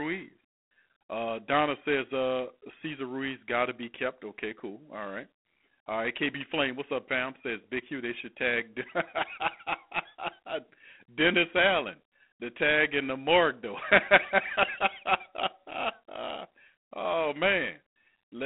Ruiz. Uh, Donna says uh, Cesar Ruiz got to be kept. Okay, cool. All right. All right, KB Flame, what's up, fam? Says Big Q, they should tag Dennis Allen. The tag in the morgue, though. oh man, let